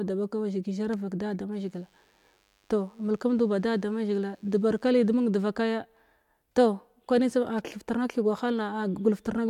mada ɓag zhi zharav vak da. Da mazhigila toh mulkəmndu ba da da mazhigila ɗabarka lide mung devakaya toh kwanim tsum a kethef tirna ketheg wahalan áa gulvtirna